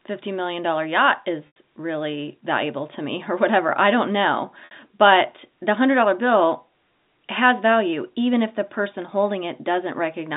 $50 million yacht is really valuable to me or whatever. I don't know. But the $100 bill has value even if the person holding it doesn't recognize